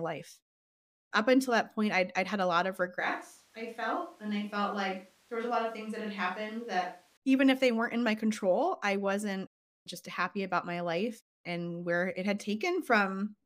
life. Up until that point, I'd, I'd had a lot of regrets, I felt. And I felt like there was a lot of things that had happened that even if they weren't in my control, I wasn't just happy about my life and where it had taken from,